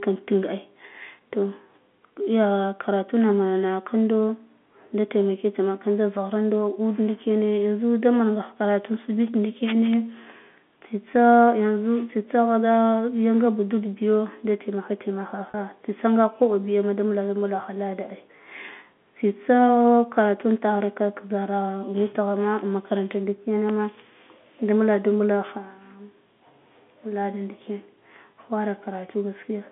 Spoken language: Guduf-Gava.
kan ting ai toh ya karatuna mana kindo da temaka temak zarano ude ndikene yanzu damangah kha karatu sibite ndikire tsitsa yanzu tsitsa yanga bi ud biyo de temakha temakha tsitsa nga koɓo bi da mbulandu kha kide ai tsitsa kantu intere zarr witghe makaranta ndiken ma da mbuladu mbulakha lala ndiken khwara karatu gaskiya